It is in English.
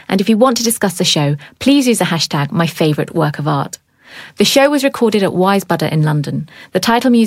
And if you want to discuss the show, please use the hashtag my favourite work of art. The show was recorded at Wise Buddah in London. The title music